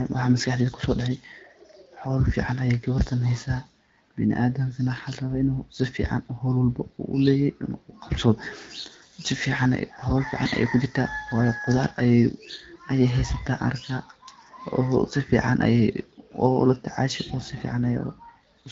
waye, maxa maskaxdey kusoo dacay hol fican ayay gabartan haysa biniadankana waxaa la rabaa inu si fican mar walbo u uleyahay u qabsado, si fican hol fican ayay kujirta wayo qudar ayay haysata ayan arka, oo si fican ayay ola tacasha oo si fican ayay